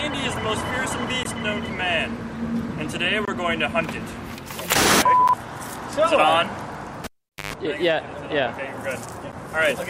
Candy is the most fearsome beast known to man, and today we're going to hunt it. Okay. So, it's on. Yeah, yeah, Okay, you're good. All right.